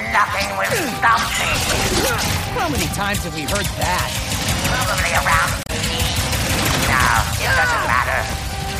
times have we heard that? Probably around 80. No, it doesn't matter.